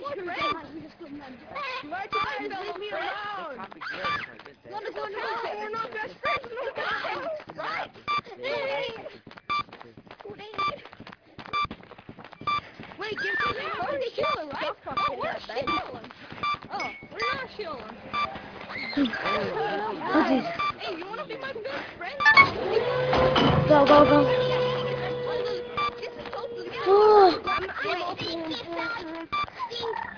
go, go, Oh.